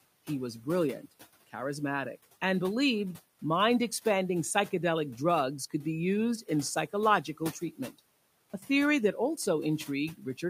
He was brilliant, charismatic, and believed mind expanding psychedelic drugs could be used in psychological treatment, a theory that also intrigued Richard